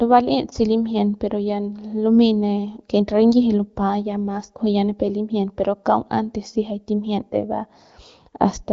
va li'it si limjien pero ya lumey ne que rinyiji lupa ya mas ya kujui nipep limjien pero kaung antes si jay timjiem de va asta